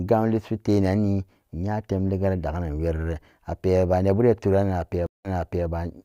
gam lishi tenani nya tem leggara daganan werere ape-aba neebuden turaranan ape ba